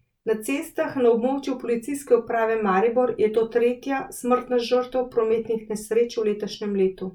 Na cestah na območju Policijske uprave Maribor je to tretja smrtna žrtev prometnih nesreč v letošnjem letu.